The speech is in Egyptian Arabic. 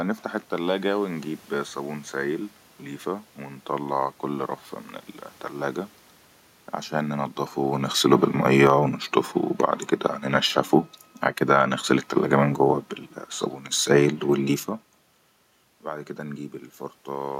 نفت-ءءنفتح ح التلاجة ونجيب صبون سايل وليفا ونطلع كل رف من التلاجة عشان ننضفه ونخسله بالمية ونشتفه وبعد كده ننشفه بعد كده نخسل التلاجة من جوا بالصوون السايل والليفا وبعد كده نجيب الفرطة